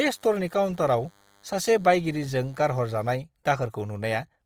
स्ट'रनि काउन्टाराव सासे बायगिरिजों गारहरजानाय दाखोरखौ नुनाया